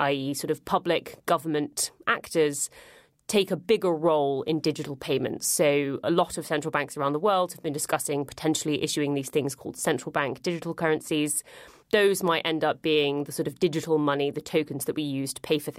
i.e., sort of public government actors, take a bigger role in digital payments. So, a lot of central banks around the world have been discussing potentially issuing these things called central bank digital currencies those might end up being the sort of digital money, the tokens that we use to pay for